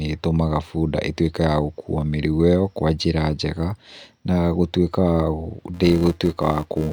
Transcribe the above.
nĩ ĩtũmaga bunda ĩtuĩke ya gũkuua mĩrigo ĩyo kwa njĩra njega na gũtuĩka ndĩgũtuĩka ya